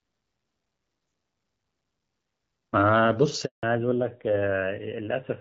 ما بص عايز اقول لك آه، للاسف